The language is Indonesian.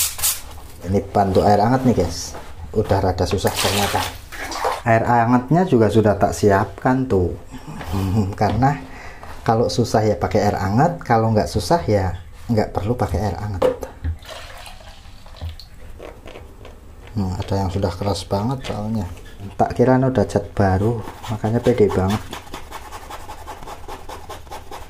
ini bantu air hangat nih guys udah rada susah ternyata air hangatnya juga sudah tak siapkan tuh hmm, karena kalau susah ya pakai air hangat kalau nggak susah ya nggak perlu pakai air hangat hmm, ada yang sudah keras banget soalnya tak kira udah cat baru makanya pede banget